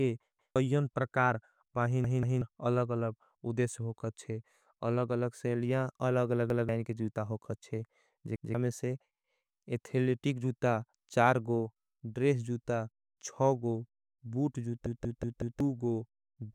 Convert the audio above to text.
के कईयों प्रकार पाहिं जेकर अलग अलग। उदेश हो खच्ये अलग अलग सेलिया अलग अलग डिजाइन। के जूता हो खच्ये एथिलेटिक जूता चार गो ड्रेश जूता छाओ। गो बूट जूता दू गो